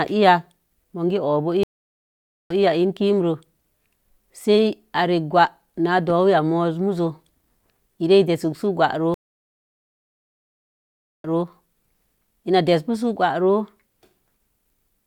na iya bonge o̱ bo iya in kiimrə sei a reg gwa naa do̱o̱wiya mo̱o̱z muzo ire de̱sək su’ gwa too ina de̱s pu su’ gwa roo,